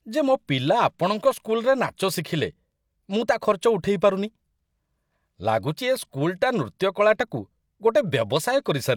ଯେ ମୋ' ପିଲା ଆପଣଙ୍କ ସ୍କୁଲ୍‌ରେ ନାଚ ଶିଖିଲେ, ମୁଁ ତା' ଖର୍ଚ୍ଚ ଉଠେଇ ପାରୁନି? ଲାଗୁଚି, ଏ ସ୍କୁଲ୍‌ଟା ନୃତ୍ୟ କଳାଟାକୁ ଗୋଟେ ବ୍ୟବସାୟ କରିସାରିଲାଣି